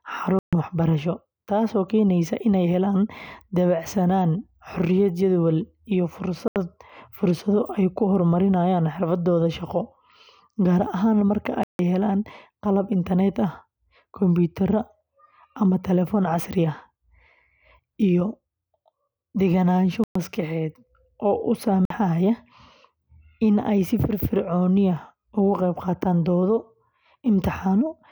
xarun waxbarasho, taasoo keenaysa in ay helaan dabacsanaan, xorriyad jadwal, iyo fursado ay ku hormariyaan xirfadooda shaqo, gaar ahaan marka ay helayaan qalab internet ah, kombiyuutar ama taleefan casri ah, iyo deganaansho maskaxeed oo u saamaxaysa in ay si firfircoon uga qaybqaataan doodo, imtixaano,